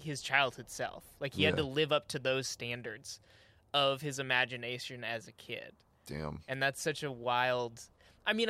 his childhood self. Like he yeah. had to live up to those standards of his imagination as a kid. Damn. And that's such a wild I mean,